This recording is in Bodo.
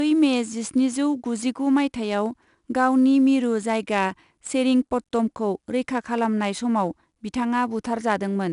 मे जिस्निजौ गुजिगु माइथायाव गावनि मिरु जायगा सेरिंपट्टमखौ रैखा खालामनाय समाव बिथाङा बुथारजादोंमोन।